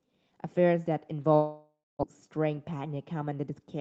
affairs that involve straying partner come under the